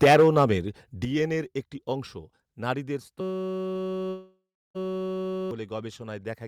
তেরো নামের ডিএনএর একটি অংশ, নারীদের স্তন বলে গবেষণায় দেখা